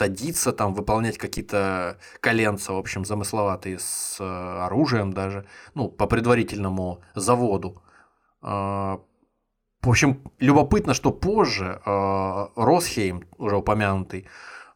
садиться, там, выполнять какие-то коленца, в общем, замысловатые с э, оружием даже, ну, по предварительному заводу. А, в общем, любопытно, что позже э, Росхейм, уже упомянутый,